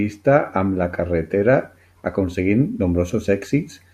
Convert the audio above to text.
pista amb la carretera, aconseguint nombrosos èxits